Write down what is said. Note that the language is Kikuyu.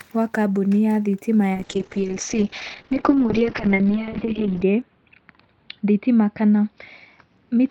wa kambũni ya thitima ya KPLC nĩ kũmũria kana nĩarĩhĩire thitima kana mita